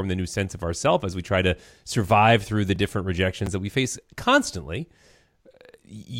the new sense of ourselves, as we try to survive through the different rejections that we face constantly, you